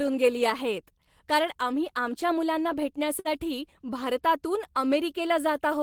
भरून गेली आहेत, कारण आम्ही आमच्या मुलांना भेटण्यासाठी भारतातून अमेरिकेला जात